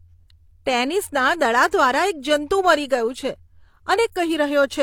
ટેનિસના દડા દ્વારા એક જંતુ મરી ગયું છે, અને કહી રહ્યો છે.